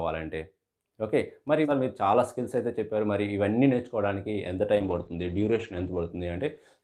అవ్వాలంటే ఓకే మరి మీరు చాలా స్కిల్స్ అయితే చెప్పారు మరి ఇవన్నీ నేర్చుకోవడానికి ఎంత టైం పడుతుంది డ్యూరేషన్ ఎంత పడుతుంది అంటే